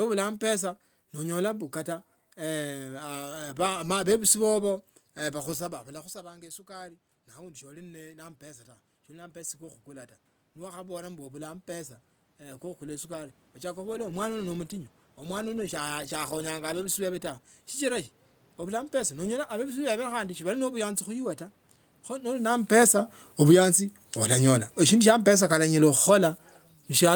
Nobula ambesa nonyola kata bebisi bobo balakhusabanga esukari na aundi oli nende ambesa taa obula ambesa ko khukula taa, nobola mbu ubula ambesa kwa khakula esukari nabachakha khubola omwana uno ne mutinyi, omwana uno siakhonya bebisi bebe taa sichila si obula ambesa, noonyola abebisi bebe si bari nobuyanzi ninaweta, kho nolina ambesa buyanzi bulanyolekha eshindu shia ambesa shinyala khukhola mshialo